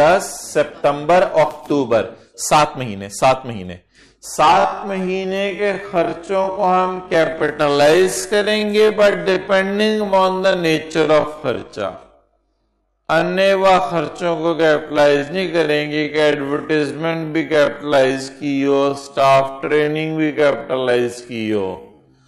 अगस्त सितंबर अक्टूबर सात महीने सात महीने सात महीने के खर्चों को हम कैपिटलाइज करेंगे but depending on the nature of खर्चा अन्य व खर्चों को कैपिटलाइज नहीं करेंगे कि एडवर्टाइजमेंट भी कैपिटलाइज की हो स्टाफ ट्रेनिंग भी कैपिटलाइज की हो